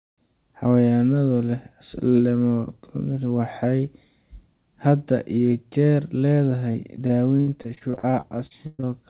Haweeneyda leh lumpectomy waxay had iyo jeer leedahay daawaynta shucaaca sidoo